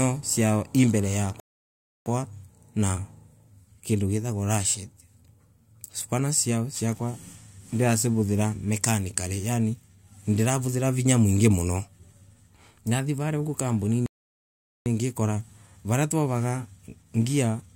ni ciao ii mbele yakwa na kindu gitagwa rashet, supana ciakwa niraivuthira mechanically, yaani ndiravuthira vinya mwingi muno. Nathie varia uguo companire ngakora variaa twovaga gear